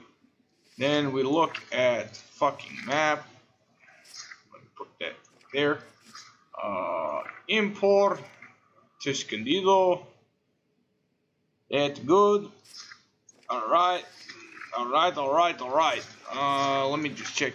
Then we look at fucking map. Let me put that there. Uh, import to it's good. Alright. Alright, alright, alright. Uh, let me just check